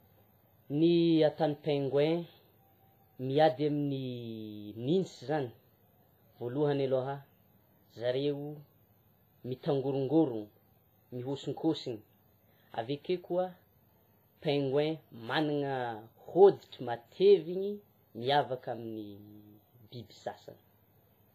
Ny ataon'ny pingouins miady amin'ny nintsy zany, voalohany aloha zareo mitangôrongôrono mihôsinkosono, avakeo koa pingouins manana hoditry mateviny miavaka amin'ny biby sasany.